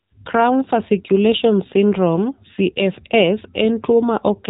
Cramp fasciculation syndrome (CFS) en tuwo ma ok